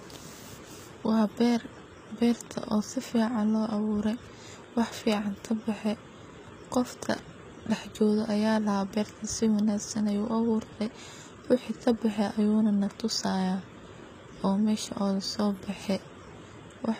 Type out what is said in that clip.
Waa beer berta oo si fican lo abure wax fican kabexe qofka dax jogo aya laha beerta wixi kabaxe ayu natusi haya oo mesha oga sobaxe wax